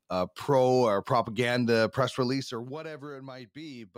a pro or propaganda press release or whatever it might be. But